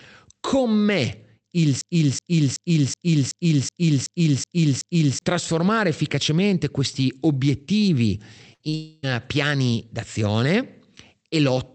Con me il trasformare efficacemente questi obiettivi in piani d'azione e